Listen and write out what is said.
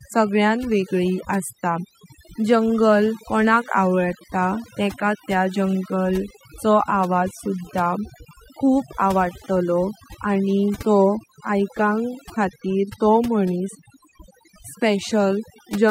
संगल्यान वेगळीच असता। जंगलें कोणाक आवडता तेका त्या जंगलाचो आवाज सुधा खूप आवडलोत आनी तो आइकांग खातीर तो माणिस स्पेशल